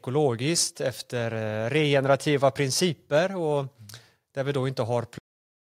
ekologiskt efter eh, regenerativa principer och där vi då inte har plöjt